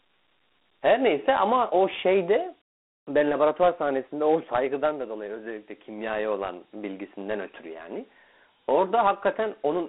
Her neyse ama o şeyde ben laboratuvar sahnesinde o saygıdan da dolayı özellikle kimyaya olan bilgisinden ötürü yani. Orada hakikaten onun